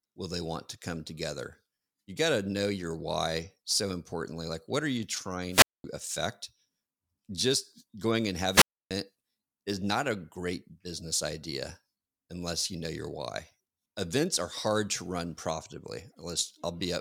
will they want to come together? You got to know your why so importantly. Like, what are you trying affect? Just going and having event is not a great business idea unless you know your why. Events are hard to run profitably. Let's, I'll be